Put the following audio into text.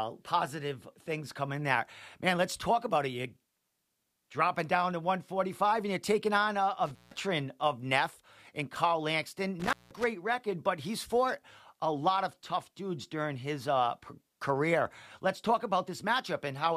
uh, positive things come in there. Man, let's talk about it. You're dropping down to 145, and you're taking on a, a veteran of Neff and Carl Langston. great record, but he's fought a lot of tough dudes during his uh, p- career. Let's talk about this matchup and how